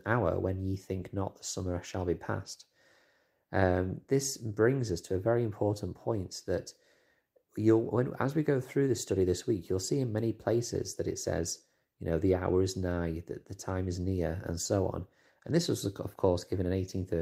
hour when ye think not the summer shall be past. Um, this brings us to a very important point that you'll, when, as we go through this study this week, you'll see in many places that it says, you know, the hour is nigh, that the time is near, and so on. And this was, of course, given in 1831.